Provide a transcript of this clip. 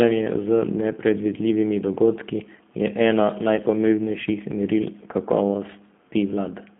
z nepredvidljivimi dogodki je eno najpomembnejših meril kakovosti vlad.